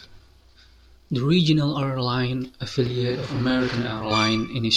The regional airline affiliate of American Airlines